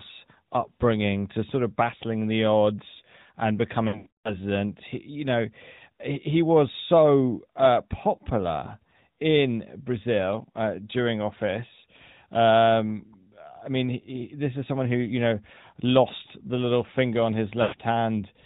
upbringing to sort of battling the odds and becoming president. He, you know, he was so uh, popular in Brazil uh, during office. Um, I mean, he, this is someone who, you know, lost the little finger on his left hand